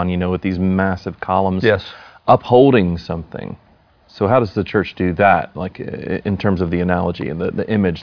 you know, with these massive columns yes. upholding something. So how does the church do that, like in terms of the analogy and the, the image